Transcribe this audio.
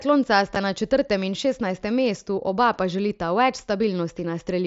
Biatlonca sta na četrtem in šestnajstem mestu, oba pa želita več stabilnosti na